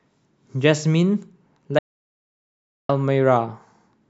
Jazmyne Almyra